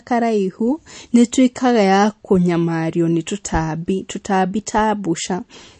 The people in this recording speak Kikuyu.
karaihu, nĩ ĩtuĩkaga ya kũnyamario nĩ tũtambi, tũtambi ta mbũca.